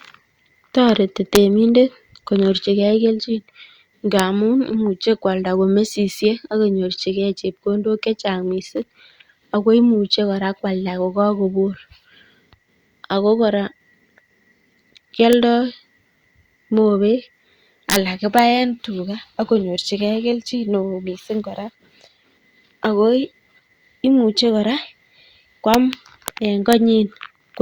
Toreti temindet konyorchgei kelchin ngaamu imuche kwalda komesisiek akonyorchigei chepkondok chechang' miising' akoimuche kwalda kora kokakobor ako kora kialdai mobek alan kibae tuga akonyorchigei kelchin neo miising' kora akoi imuchi kora kwam